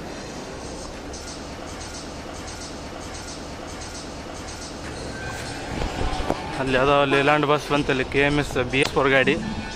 ಅಲ್ಲಿ ಯಾವುದೋ Leyland bus ಬಂತಲ್ಲಿ K M S B four ಗಾಡಿ